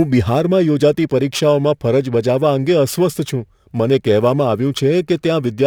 હું બિહારમાં યોજાતી પરીક્ષાઓમાં ફરજ બજાવવા અંગે અસ્વસ્થ છું. મને કહેવામાં આવ્યું છે કે ત્યાં